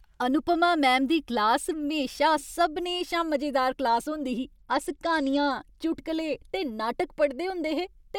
Anupama ma'am दी class म्हेशा सभनें शा मजेदार क्लास होंदी ही। अस क्हानियां, चुटकुले ते नाटक पढ़दे होंदे हे ते